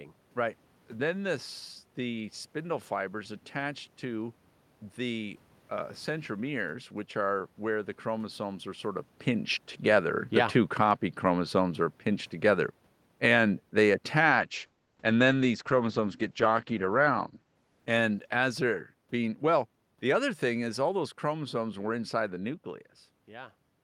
Right. Then this the spindle fibers attach to the uh, centromeres, which are where the chromosomes are sort of pinched together. The yeah. two copy chromosomes are pinched together and they attach, and then these chromosomes get jockeyed around. And as they're being, well, the other thing is all those chromosomes were inside the nucleus. Yeah.